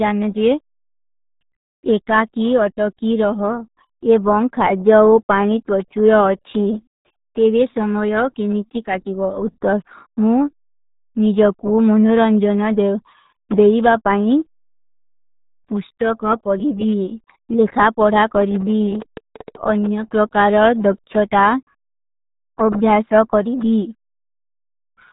ଜାନେ ଜେ ଏକାକୀ ଅଟକୀ ରହ ଏବାଂଖାଦ୍ଯାଓ ପାନୀ ତ୍ରଚୁର ଅଚ୍ଛୀ, ତେଵେ ସମଯୋ କେମିଚ୍ଚୀ କାଟିବା ଉତ୍ତର ମୁ ନିଜକୂ ମୁନରଂଜନ ଦେଵା ପାଇନ ପୁସ୍ତକ ପଢୀବୀ, ଲେଖା ପଢା କରୀବୀ, ଅନ୍ଯକ୍ରକାର ଦକ୍ଷତା ଅଭ୍ଯାସ କରୀବୀ,